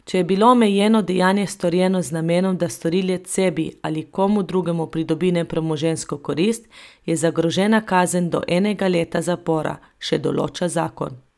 Če je bilo omenjeno dejanje storjeno z namenom, da storilec sebi ali komu drugemu pridobi nepremoženjsko korist, je zagrožena kazen do enega leta zapora, še določa zakon.